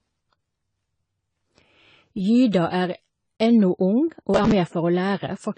- Gyda er ennå ung og er med for å lære,